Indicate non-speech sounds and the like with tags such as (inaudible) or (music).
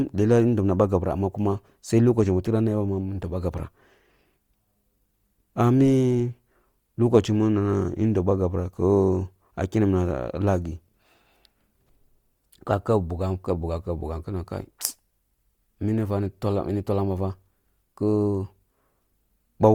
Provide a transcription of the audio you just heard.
lelah yín dobna ba gapirah amma kuma sai lokaci mi tiram nebam ma dob ba gapīrah. Ah mi lokaci mi ma dob ba gapira ka keb bugham ka keb bugham keb bugham ki nana kaī (unintelligible) munifa ni tolam bafa ki bah